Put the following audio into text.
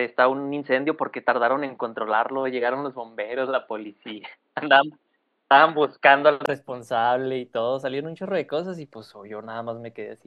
estaba un incendio porque tardaron en controlarlo. Llegaron los bomberos, la policía. Andaban, estaban buscando al responsable y todo. Salieron un chorro de cosas y pues yo nada más me quedé así.